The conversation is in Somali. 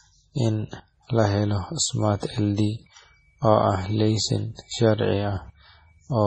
in la helo smart DL oo ah laysin casri ah